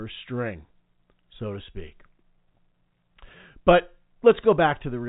string, so to speak. But let's go back to the